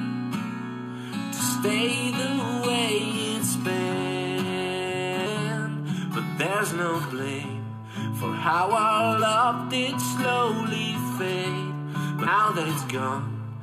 to stay the way it's been. But there's no blame for how our love did slowly fade. But now that it's gone,